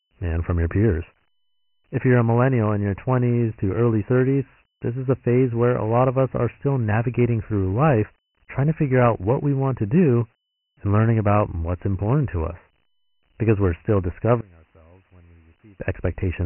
and from your peers. If you're a millennial in your 20s to early 30s, this is a phase where a lot of us are still navigating through life, trying to figure out what we want to do and learning about what's important to us. Because we're still discovering ourselves when we receive expectations